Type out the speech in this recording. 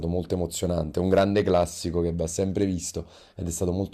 molto emozionante, un grande classico che va sempre visto ed è stato molto